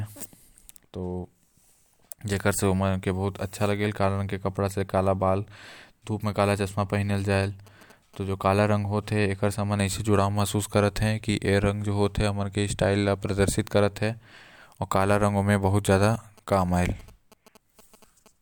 त।